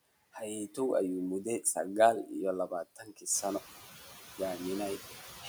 Hayatou ayaa mudo sagaal iyo labataan sano ah hogaaminayay